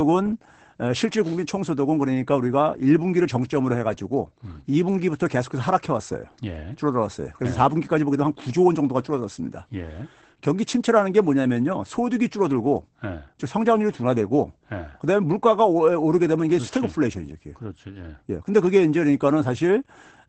어, 실질 국민 총소득은 그러니까 우리가 1분기를 정점으로 해가지고 음. 2분기부터 계속해서 하락해 왔어요. 예. 줄어들었어요. 그래서 예. 4분기까지 보기도 한 9조 원 정도가 줄어들었습니다. 예. 경기 침체라는 게 뭐냐면요. 소득이 줄어들고 예. 성장률이 둔화되고 예. 그다음에 물가가 예, 오르게 되면 이게 스태그플레이션이죠. 그 그렇죠. 예. 예. 근데 그게 이제 그러니까는 사실